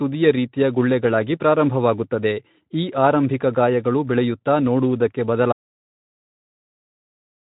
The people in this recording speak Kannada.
ತುದಿಯ ರೀತಿಯ ಗುಳ್ಳೆಗಳಾಗಿ ಪ್ರಾರಂಭವಾಗುತ್ತದೆ, ಈ ಆರಂಭಿಕ ಗಾಯಗಳು ಬೆಳೆಯುತ್ತಾ ನೋಡುವುದಕ್ಕೆ ಬದಲಾಗುತ್ತಾ,